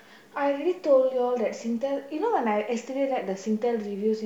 I already told you all that Singtel you know when I yesterday read the Singtel reviews